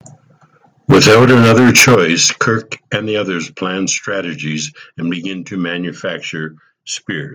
Without another choice, Kirk and the others plan strategies and begin to manufacture spears.